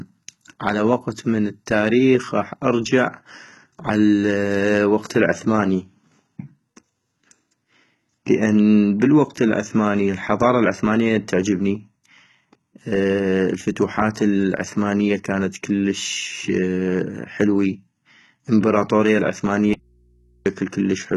على وقت من التاريخ. ، غاح ارجع عالوقت العثماني، لان بالوقت العثماني الحضارة العثمانية تعجبني، الفتوحات العثمانية كانت كلش حلوي، إمبراطورية العثمانية بشكل كلش